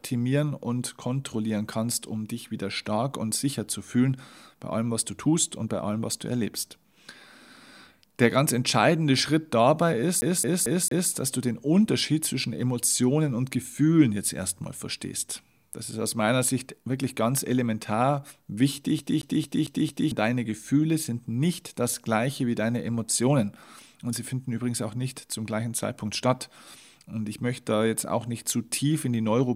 optimieren und kontrollieren kannst, um dich wieder stark und sicher zu fühlen bei allem, was du tust und bei allem, was du erlebst. Der ganz entscheidende Schritt dabei ist, dass du den Unterschied zwischen Emotionen und Gefühlen jetzt erstmal verstehst. Das ist aus meiner Sicht wirklich ganz elementar wichtig, deine Gefühle sind nicht das gleiche wie deine Emotionen. Und sie finden übrigens auch nicht zum gleichen Zeitpunkt statt. Und ich möchte da jetzt auch nicht zu tief in die